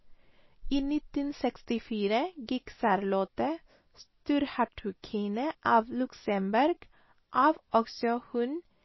I 1964 gikk Charlotte, storhertuginne av Luxembourg, av, også hun